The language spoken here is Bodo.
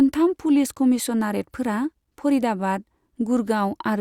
मोनथाम पुलिस कमिसनारेतफोरा फरिदाबाद, गुड़गाव